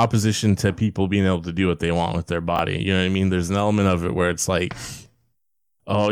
opposition to people being able to do what they want with their body. You know what I mean? There's an element of it where it's like, oh,